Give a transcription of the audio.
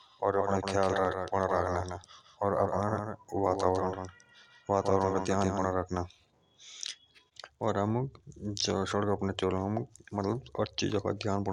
और आमुख गाडी या दे खूब मजे पड़ो करने और अपना वातावरण का ध्यान पड़ा रखना